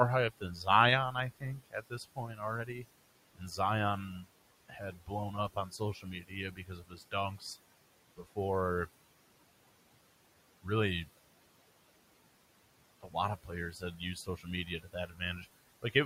hype than Zion, I think, at this point already. And Zion had blown up on social media because of his dunks before really a lot of players had used social media to that advantage. Like it